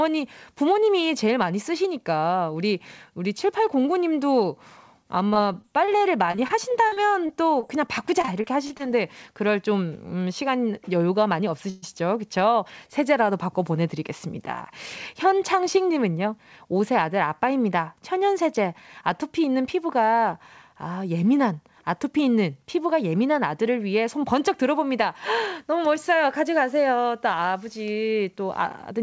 어머니, 부모님이 제일 많이 쓰시니까, 우리, 우리 7809님도 아마 빨래를 많이 하신다면 또 그냥 바꾸자 이렇게 하실 텐데 그럴 좀 음, 시간 여유가 많이 없으시죠, 그쵸 세제라도 바꿔 보내드리겠습니다. 현창식님은요, 5세 아들 아빠입니다. 천연 세제, 아토피 있는 피부가 아 예민한 아토피 있는 피부가 예민한 아들을 위해 손 번쩍 들어봅니다. 너무 멋있어요. 가져가세요. 또 아버지 또 아드님이